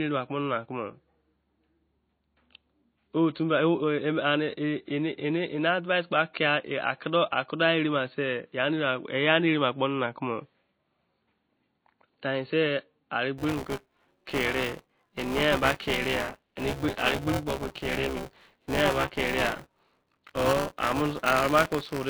erema kpo nana kumo. ani, advice kpe ene ere ma kpo nanu kumo, mene gba gberi kpo ko dor. enia kpo kere ya eni- gben, ke keremi or ami ma kemi suo